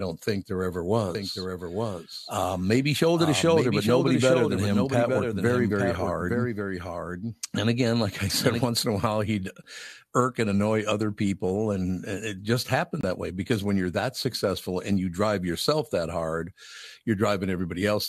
don't think there ever was. Um, maybe shoulder to shoulder, but nobody better than him. Pat worked very, very hard. And again, like I said, once in a while he'd irk and annoy other people. And it just happened that way because when you're that successful and you drive yourself that hard, you're driving everybody else